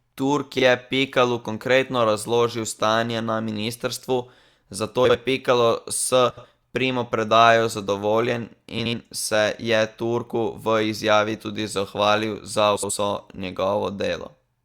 Turk je Pikalu konkretno razložil stanje na ministrstvu, zato je Pikalo s primopredajo zadovoljen in se je Turku v izjavi tudi zahvalil za vso njegovo delo.